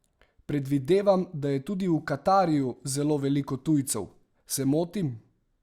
Predvidevam, da je tudi v Katarju zelo veliko tujcev, se motim?